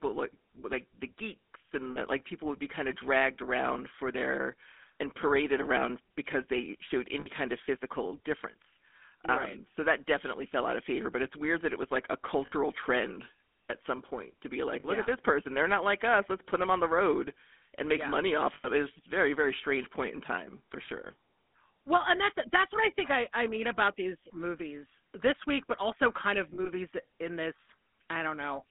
like like the geeks and the like people would be kind of dragged around for their and paraded around because they showed any kind of physical difference. Um, right. So that definitely fell out of favor. But it's weird that it was like a cultural trend at some point to be like, look yeah. at this person. They're not like us. Let's put them on the road and make yeah. money off them. It was just very, very strange point in time for sure. Well, and that's that's what I think I, I mean about these movies this week, but also kind of movies in this, I don't know,